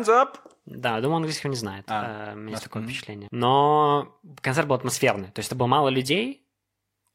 up! Да, думаю, английского не знает. А, э, у меня есть такое впечатление. Но концерт был атмосферный. То есть это было мало людей,